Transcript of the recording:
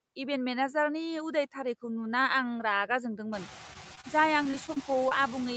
event मेनेजारनि उदायथारैखौ नुना आं रागा जोंदोंमोन, जाय आंनि समखौ आबुङै